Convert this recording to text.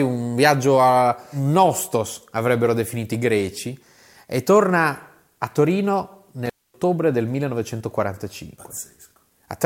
un viaggio a nostos avrebbero definito i greci e torna a Torino nell'ottobre del 1945. Pazzesco.